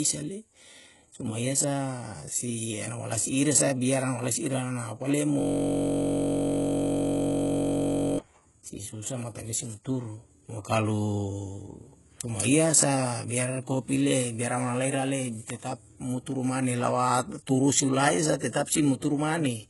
isa le sumahia sa si anau walau si ire sa biar na walae si ira no na pale mo si susa matane si mturu mo kalu ruma hia sa biar kopi le'e biar ama laira le'e tetap muturu mane lawa turusi ulai sa tetap si muturu mane